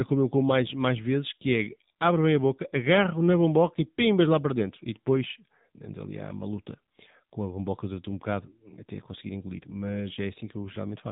como eu como mais, mais vezes, que é abro bem a boca, agarro na bomboca e pimbas lá para dentro. E depois ando ali uma luta com a bomboca durante um bocado até conseguir engolir, mas é assim que eu geralmente